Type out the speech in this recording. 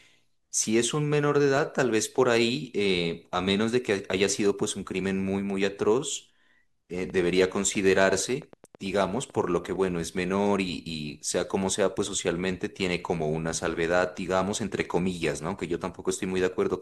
si es un menor de edad, tal vez por ahí, eh, a menos de que haya sido pues un crimen muy, muy atroz, eh, debería considerarse, digamos, por lo que, bueno, es menor y, y sea como sea, pues socialmente tiene como una salvedad, digamos, entre comillas, ¿no? Que yo tampoco estoy muy de acuerdo